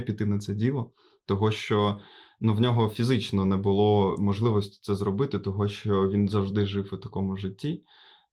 піти на це діло, того що ну в нього фізично не було можливості це зробити, того що він завжди жив у такому житті.